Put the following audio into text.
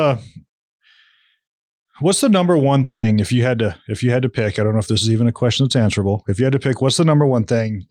what's the number one thing if you had to if you had to pick, I don't know if this is even a question that's answerable. If you had to pick what's the number one thing